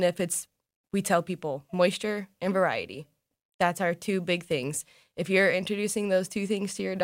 if it's we tell people moisture and variety. That's our two big things. If you're introducing those two things to your